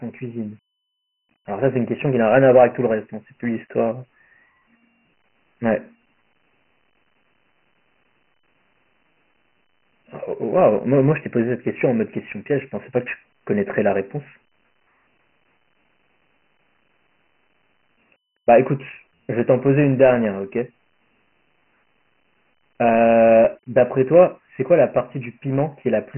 en cuisine? Alors ça, c'est une question qui n'a rien à voir avec tout le reste, hein, c'est plus l'histoire. Ouais, Oh, oh, waouh, Moi, moi je t'ai posé cette question en mode question piège, je pensais pas que tu connaîtrais la réponse. Bah écoute, je vais t'en poser une dernière, ok? Euh, d'après toi, c'est quoi la partie du piment qui est la plus